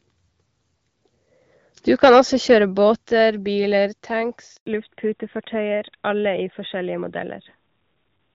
Du kan også kjøre båter, biler, tanks, luftputefartøyer, alle i forskjellige modeller.